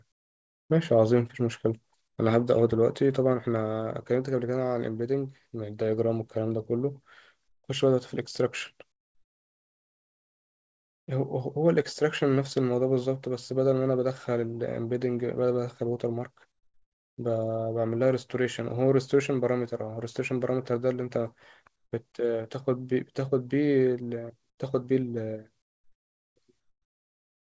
ماشي عظيم مفيش مشكلة أنا هبدأ أهو دلوقتي طبعا احنا اتكلمت قبل كده عن الإمبيدنج الدايجرام والكلام ده كله خش بقى دلوقتي في الإكستراكشن هو هو الإكستراكشن نفس الموضوع بالظبط بس بدل ما أنا بدخل الإمبيدنج بدخل ووتر مارك بعمل لها ريستوريشن هو ريستوريشن بارامتر اه ريستوريشن بارامتر ده اللي أنت بت- بتاخد بيه بتاخد بيه ال- بتاخد بيه ال-